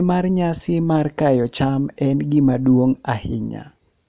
mar nyasi mar kayo cham en gima duong' ahinya